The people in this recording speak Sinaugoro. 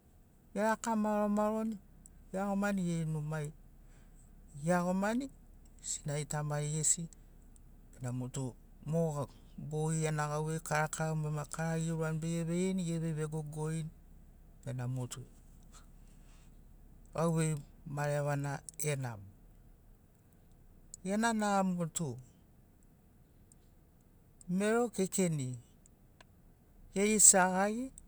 eraka maoro maoroni eagomani geri numai eagomani sinari tamari gesi bena motu mo bogi gena gauvei karakara bema kara eurani beveirini evei vegogorini bena motu gauvei marevana enamoni ena namo tu mero kekeni geri sagari.